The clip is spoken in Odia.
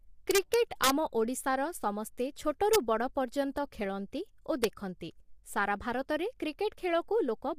କ୍ରିକେଟ୍‌ ଆମ ଓଡ଼ିଶାର ସମସ୍ତେ ଛୋଟରୁ ବଡ଼ ପର୍ଯ୍ୟନ୍ତ ଖେଳନ୍ତି ଓ ଦେଖନ୍ତି । ସାରା ଭାରତରେ କ୍ରିକେଟ୍‌ ଖେଳକୁ ଲୋକ